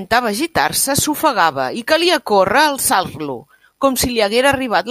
intentava gitar-se s'ofegava, i calia córrer a alçar-ho, com si li haguera arribat